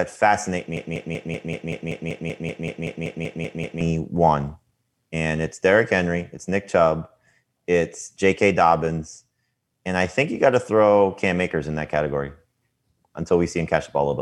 that fascinate me 2021 and it's Derrick Henry, it's Nick Chubb, it's J.K. Dobbins, and I think you got to throw Cam Akers in that category until we see him catch the ball a little